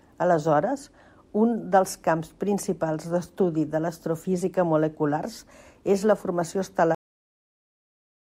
Aleshores, un dels camps principals d'estudi de l'astrofísica moleculars és la formació estel·lar